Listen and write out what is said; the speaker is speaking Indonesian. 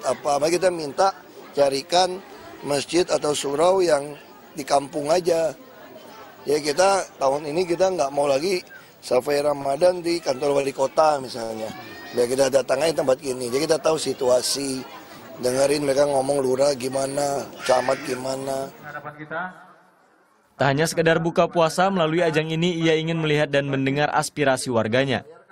apa. Maka kita minta carikan masjid atau surau yang di kampung aja. Ya kita tahun ini kita nggak mau lagi sampai Ramadan di kantor wali kota misalnya. Ya kita datang aja tempat ini. Jadi kita tahu situasi dengerin mereka ngomong lurah gimana, camat gimana. Harapan kita Tak hanya sekedar buka puasa, melalui ajang ini ia ingin melihat dan mendengar aspirasi warganya.